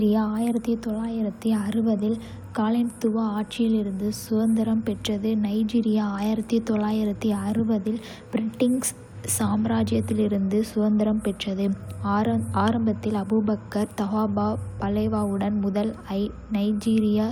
இல் காலனித்துவ ஆட்சியிலிருந்து சுதந்திரம் பெற்றது. நைஜீரியா இல் பிரிட்டிஷ் சாம்ராஜ்யத்திலிருந்து சுதந்திரம் பெற்றது, ஆரம்பத்தில் அபுபக்கர் தஃபாவா பலேவாவுடன் முதல் நைஜீரிய